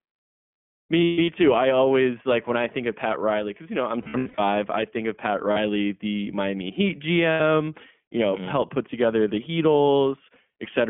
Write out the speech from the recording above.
Me me too. I always like when I think of Pat Riley because you know I'm 25. I think of Pat Riley, the Miami Heat GM. You know, mm-hmm. helped put together the Heatles et cetera,